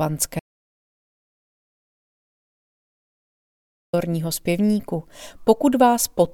folklorního zpěvníku. Pokud vás